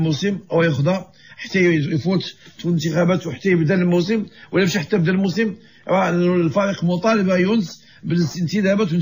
الموسم او يخضع حتى يفوت الانتخابات وحتى يبدا الموسم ولا مش حتى يبدا الموسم الفريق مطالب يونس بالانتدابات